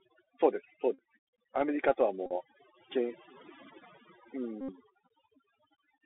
そうです、そうす。アメリカとはもう、けん、うん。